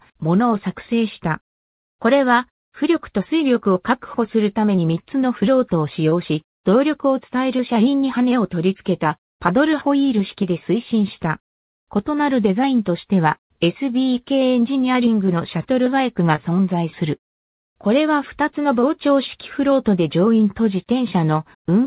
ものを作成した。これは、浮力と水力を確保するために3つのフロートを使用し、動力を伝える車輪に羽を取り付けたパドルホイール式で推進した。異なるデザインとしては、SBK エンジニアリングのシャトルバイクが存在する。これは2つの膨張式フロートで乗員と自転車の運